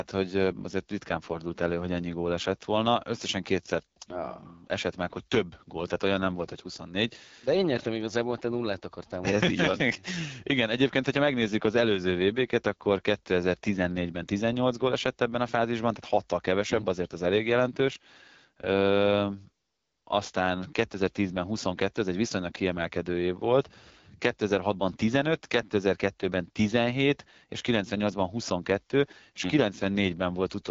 hogy azért ritkán fordult elő, hogy ennyi gól esett volna. Összesen kétszer esett meg, hogy több gól, tehát olyan nem volt, hogy 24. De én nyertem igazából, te nullát akartál volna. Ez így van. Igen, egyébként, hogyha megnézzük az előző VB-ket, akkor 2014-ben 18 gól esett ebben a fázisban, tehát 6 kevesebb, mhm. azért az elég jelentős. Ö, aztán 2010-ben 22, ez egy viszonylag kiemelkedő év volt 2006-ban 15, 2002-ben 17, és 98-ban 22, és 94-ben mhm. volt